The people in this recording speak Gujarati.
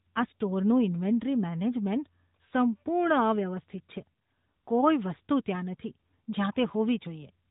આ સ્ટોરનું ઇન્વેન્ટરી મેનેજમેન્ટ સંપૂર્ણ અવ્યવસ્થિત છે. કોઈ વસ્તુ ત્યાં નથી, જ્યાં તે હોવી જોઈએ.